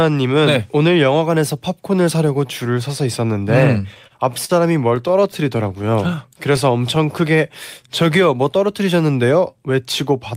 임윤아님은 네. 오늘 영화관에서 팝콘을 사려고 줄을 서서 있었는데 음. 앞 사람이 뭘 떨어뜨리더라고요. 그래서 엄청 크게 저기요 뭐 떨어뜨리셨는데요 외치고